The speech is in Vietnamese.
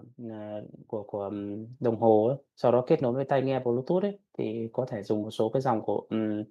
à, của của ừm, đồng hồ ấy, sau đó kết nối với tai nghe Bluetooth ấy thì có thể dùng một số cái dòng của ừm,